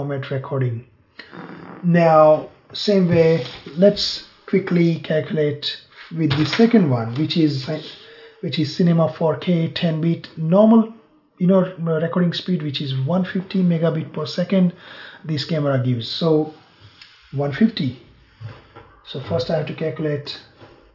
recording. Now, same way, let's quickly calculate with the second one, which is which is cinema 4k 10 bit normal you know recording speed which is 150 megabit per second this camera gives so 150 so first I have to calculate